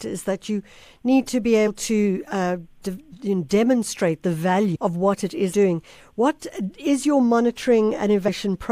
is that you need to be able to uh, de- demonstrate the value of what it is doing. What is your monitoring and evaluation